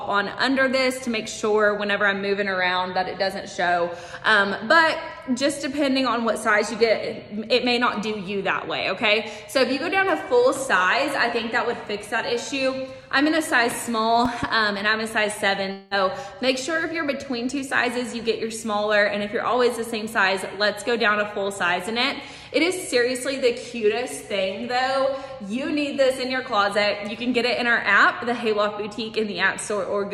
on under this to make sure whenever I'm moving around that it doesn't show. Um, but just depending on what size you get, it, may not do you that way, okay? So if you go down to full size, I think that would fix that issue. I'm in a size small um, and I'm a size seven. So make sure if you're between two sizes, you get your smaller and if you're always the same size, let's go down a full size in it. It is seriously the cutest thing though. You need this in your closet. You can get it in our app, the Hayloft Boutique in the App Store or